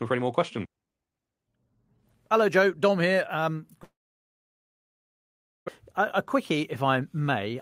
for any more questions. Hello, Joe. Dom here. Um, great A, a quickie, if I may.